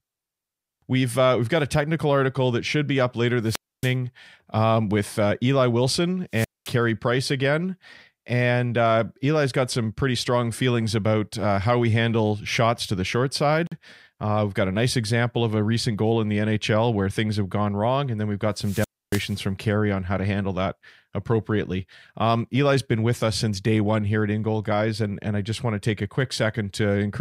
We've uh, we've got a technical article that should be up later evening um, with uh, Eli Wilson Carey Price again, and uh, Eli's got some pretty strong feelings about uh, how we handle shots to the short side. Uh, we've got a nice example of a recent goal in the NHL where things have gone wrong, and then we've got from Carey on how to handle that appropriately. Um, Eli's been with us since day one here at InGoal, guys, and and I just want to take a quick second to encourage